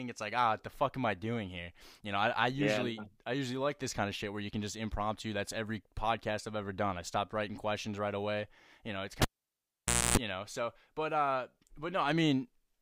It's like, ah, what the fuck am I doing here? You know, I, I usually yeah. I usually like this kind of shit where you can just impromptu. That's every podcast I've ever done. I stopped writing questions right away. You know, it's kind You know, so but uh, but no, I mean